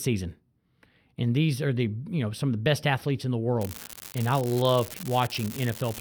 season, and these are the you know some of the best athletes in the world, and I love watching NFL